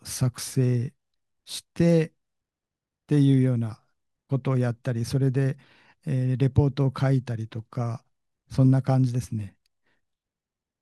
作成して、っていうようなことをやったり、それで、えーレポートを書いたりとか、そんな感じですね。